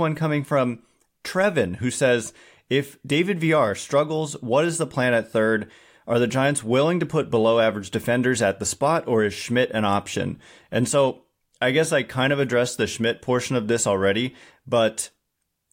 one coming from Trevin, who says, if David Villar struggles, what is the plan at third? Are the Giants willing to put below average defenders at the spot, or is Schmitt an option? And so I guess I kind of addressed the Schmitt portion of this already, but